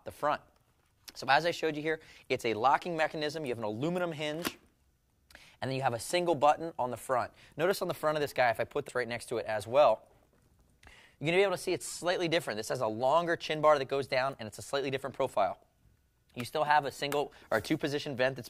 the front. So as I showed you here, it's a locking mechanism. You have an aluminum hinge and then you have a single button on the front. Notice on the front of this guy, if I put the right next to it as well, you're going to be able to see it's slightly different. This has a longer chin bar that goes down and it's a slightly different profile. You still have a single or two position vent that's